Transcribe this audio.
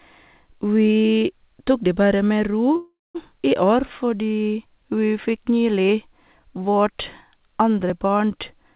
Vi tok det bare med ro i år, fordi vi fikk nylig vårt andre barn